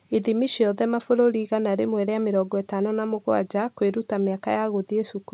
Ithimi ciothe (mabũrũri igana rĩmwe rĩa mĩrongo ĩtano na mũgwanja) Kwĩruta - Mĩaka ya Gũthiĩ Cukuru